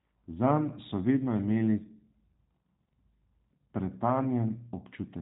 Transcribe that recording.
Zanj so vedno imeli pretanjen občutek.